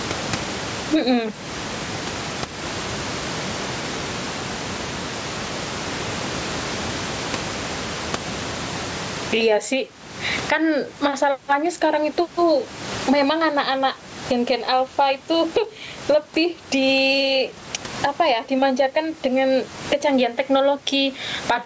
Mm-mm. Iya sih. Kan masalahnya sekarang itu memang anak-anak gen-gen alpha itu lebih di apa ya, dimanjakan dengan kecanggihan teknologi.